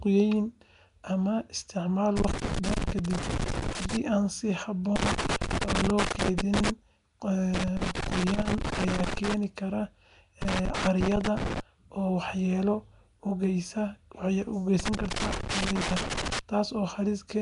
suuq-geyn ama isticmaal waqti dheer kadib. Haddii aan si habboon loo kaydin, qoyaan ayaa keeni kara caaryada oo waxyeello u geysan karta galleyda, taas oo halis